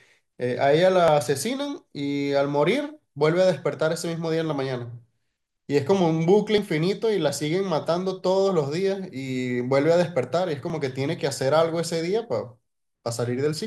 eh, a ella la asesinan y al morir vuelve a despertar ese mismo día en la mañana. Y es como un bucle infinito y la siguen matando todos los días y vuelve a despertar. Y es como que tiene que hacer algo ese día para salir del